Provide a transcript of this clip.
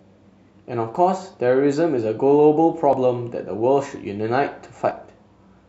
and of course terrorism is a global problem that the world should unite to fight